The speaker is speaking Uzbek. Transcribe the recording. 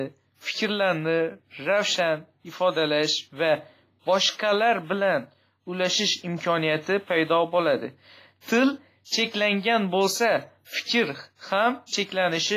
fikrlarni ravshan ifodalash va boshqalar bilan ulashish imkoniyati paydo bo'ladi. Til cheklangan bo'lsa, fikr ham cheklanishi.